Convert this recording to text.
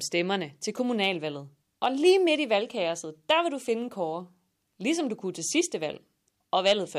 stemmerne til kommunalvalget. Og lige midt i valgkaoset, der vil du finde Kåre. Ligesom du kunne til sidste valg, og valget før